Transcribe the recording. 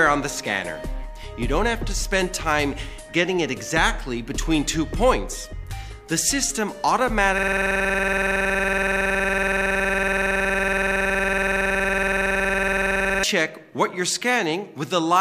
on the scanner. You don't have to spend time getting it exactly between two points. The system automatically check what you're scanning with the live